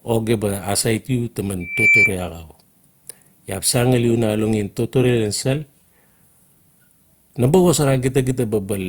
O gem ba asaiti iu taman totore axau. Iaa xap san ngali una alongmentotore lan sel. Naba xosara guta-gita ba bal